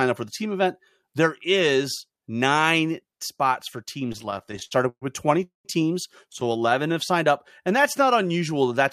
up for the team event, there is nine spots for teams left. They started with 20 teams, so 11 have signed up. And that's not unusual that that's